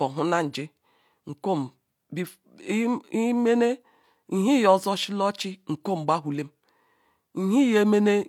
borhunamfi lvom hie yorzor zela ofik nkorm gbahuleim nyemeha